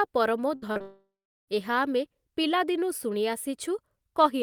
ପରମୋ ଧର୍ମଃ ଏହା ଆମେ ପିଲାଦିନୁ ଶୁଣିଆସିଛୁ,